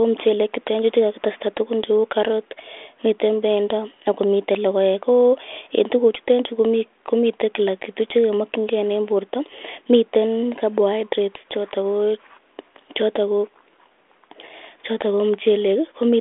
muchelek chuton chuu chekakitesta tukun cheuu karot, miten bendo ak komiten lokoek, ko en tukuchuton chuu komiten kila kitu chekemokyinge en borto miten carbohydrates choto ko mchelek ak komiten